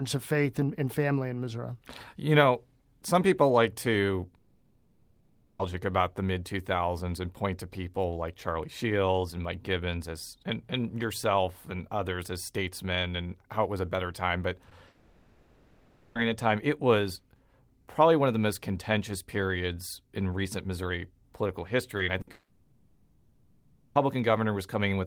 of faith and, and family in Missouri. You know, some people like to nostalgic about the mid 2000s and point to people like Charlie Shields and Mike Gibbons as and, and yourself and others as statesmen and how it was a better time. But during a time, it was probably one of the most contentious periods in recent Missouri political history. And I think Republican governor was coming in with